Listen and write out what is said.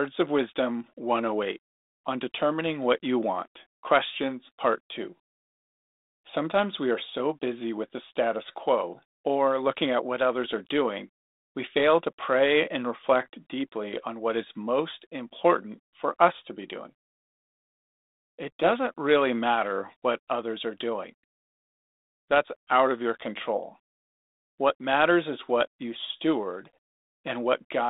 Words of Wisdom 108 on Determining What You Want, Questions Part 2. Sometimes we are so busy with the status quo or looking at what others are doing, we fail to pray and reflect deeply on what is most important for us to be doing. It doesn't really matter what others are doing, that's out of your control. What matters is what you steward and what God